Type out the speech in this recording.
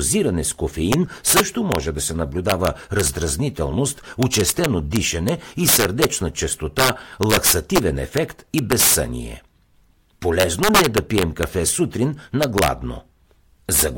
предозиране с кофеин също може да се наблюдава раздразнителност, учестено дишане и сърдечна частота, лаксативен ефект и безсъние. Полезно ли е да пием кафе сутрин на гладно? За